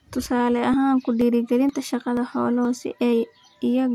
Tusaale ahaan, ku dhiirigelinta dhaqashada xoolaha si ay iyaga